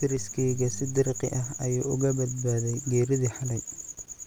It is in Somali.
Deriskeygu si dirqi ah ayuu uga badbaaday geeridii xalay.